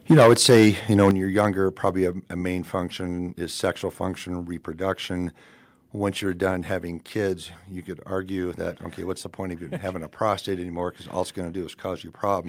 You know, I would say you know when you're younger, probably a, a main function is sexual function, reproduction once you're done having kids, you could argue that okay, what's the point of even having a prostate anymore? Because all it's going to do is cause you problems.